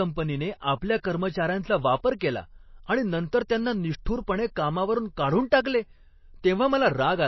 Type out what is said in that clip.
कंपनीने आपल्या कर्मचाऱ्यांचा वापर केला आणि नंतर त्यांना निष्ठुरपणे कामावरून काढून टाकले तेव्हा मला राग